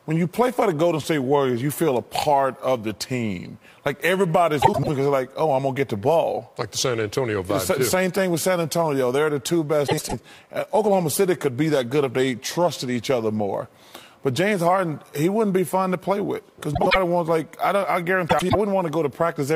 When you play for the Golden State Warriors, you feel a part of the team. Like everybody's moving because they're like, oh, I'm going to get the ball. Like the San Antonio vibe. too. Same thing with San Antonio. They're the two best teams. Uh, Oklahoma City could be that good if they trusted each other more. But James Harden, he wouldn't be fun to play with because nobody wants like I don't. I guarantee you, I wouldn't want to go to practice